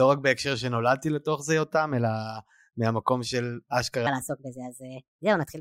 לא רק בהקשר שנולדתי לתוך זה יותם, אלא מהמקום של אשכרה לעסוק בזה, אז אה, זהו, נתחיל